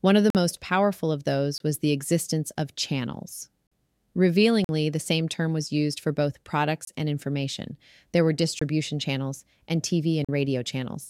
One of the most powerful of those was the existence of channels. Revealingly, the same term was used for both products and information. There were distribution channels and TV and radio channels.